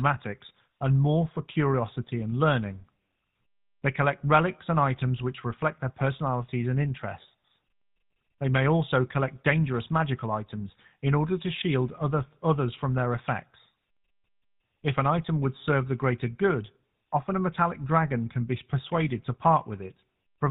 chromatics, and more for curiosity and learning. They collect relics and items which reflect their personalities and interests. They may also collect dangerous magical items in order to shield other, others from their effects. If an item would serve the greater good, often a metallic dragon can be persuaded to part with it,